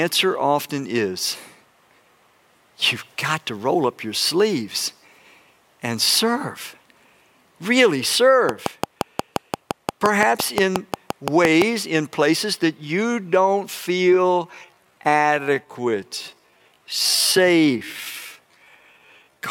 answer often is you've got to roll up your sleeves and serve. Really serve. Perhaps in ways, in places that you don't feel adequate, safe,